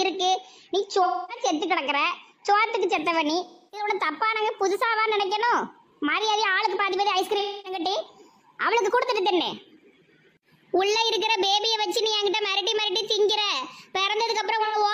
இருக்கு நீ செத்து கிடக்குற சோத்துக்கு செத்தவனி இதோட தப்பானங்க புதுசாவா நினைக்கணும் மரியாதை ஆளுக்கு பாதி பேர் ஐஸ்கிரீம் தின்னுங்கட்டி அவளுக்கு கொடுத்துட்டு தின்னு உள்ள இருக்கிற பேபியை வச்சு நீ என்கிட்ட மிரட்டி மிரட்டி திங்கிற பிறந்ததுக்கு அப்புறம்